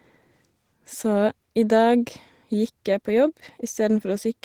Så i dag gikk jeg på jobb istedenfor å sykle.